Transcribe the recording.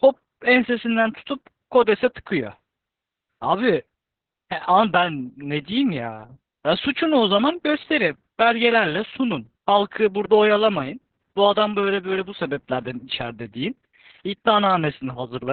hop ensesinden tutup Kodes'e tıkıyor. Abi he, ama ben ne diyeyim ya? Ya suçunu o zaman gösterin. Belgelerle sunun. Halkı burada oyalamayın. Bu adam böyle böyle bu sebeplerden içeride deyin. İddianamesini hazırlayın.